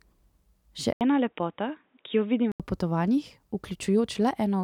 Še ena lepota, ki jo vidim v potovanjih, vključujoč le eno